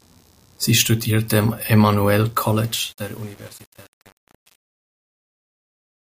Sie studierte am "Emmanuel College" der Universität Cambridge Soziologie und